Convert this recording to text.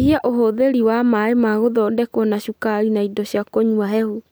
Nyihia ũhũthĩri wa maĩ ma gũthondekwo na cukari na indo cia kũnyua hehu